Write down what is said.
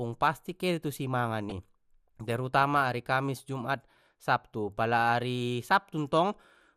pasti ke de tu si mangan i terutama ari kamis jumat sabtu pala ari sabtu ntong